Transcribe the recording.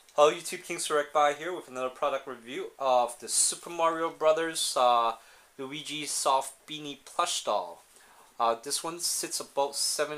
Hello YouTube, Kings Direct Buy here with another product review of the Super Mario Brothers uh, Luigi Soft Beanie Plush Doll. Uh, this one sits about seven